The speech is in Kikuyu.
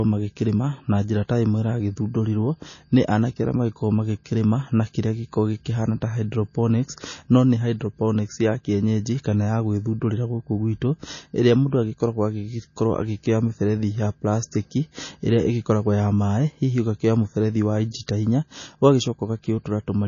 magĩkĩrĩma na njĩra ta ĩmwe ĩragĩthundũrirwo, nĩ anake ũrĩa marĩkoragwo magĩkĩrĩma na kĩrĩa gĩkoragwo gĩkĩhana ta hydroponics, no nĩ hydroponics ya kienyeji kana ya gwĩthundũrĩra gũkũ gwitũ ĩrĩa mũndũ agĩkoragwo agĩgĩkorwo akĩoya mĩberethi ya prastiki ĩrĩa ĩgĩkoragwo ya maĩ, hihi ũgakĩoya mũberethi wa inji ta inya, ũgagĩcoka ũkawĩtũratũra